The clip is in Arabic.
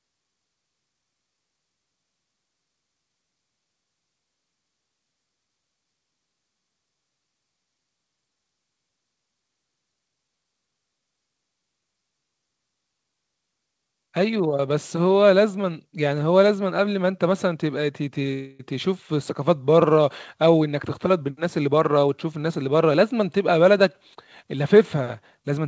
ايوه بس هو لازما يعني هو لازما قبل ما انت مثلا تبقى ت... ت... تشوف ثقافات بره او انك تختلط بالناس اللي بره وتشوف الناس اللي بره لازما تبقى بلدك لففها لازم